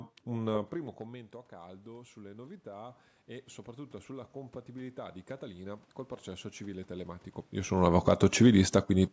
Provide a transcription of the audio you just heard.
un primo commento a caldo sulle novità e soprattutto sulla compatibilità di Catalina col processo civile telematico. Io sono un avvocato civilista, quindi